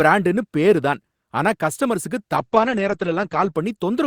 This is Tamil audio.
பிராண்டுனு பேரு தான், ஆனா கஸ்டமர்ஸுக்கு தப்பான நேரத்துலலாம் கால் பண்ணி தொந்தரவு